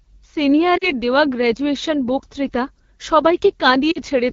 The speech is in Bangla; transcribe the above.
সিনিয়রের দেওয়া গ্র্যাজুয়েশন বক্তৃতা সবাইকে কাঁদিয়ে ছেড়েছে।